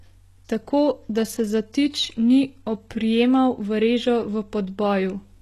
Tako, da se zatič ni oprijemal v režo v podboju.